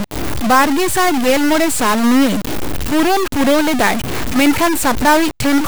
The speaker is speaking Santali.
ᱵᱟᱨᱜᱮᱥᱟᱭ ᱜᱮᱞ ᱢᱚᱲᱮ ᱥᱟᱞ ᱱᱤᱭᱟ ᱯᱩᱨᱚᱱ ᱯᱩᱨᱟᱹᱣ ᱞᱮᱫᱟᱭ ᱢᱮᱱᱠᱷᱟᱱ ᱥᱟᱯᱲᱟᱣ ᱤᱪ ᱴᱷᱮᱱ